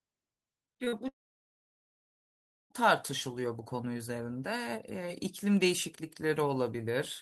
diyor bu tartışılıyor bu konu üzerinde. Ee, iklim değişiklikleri olabilir.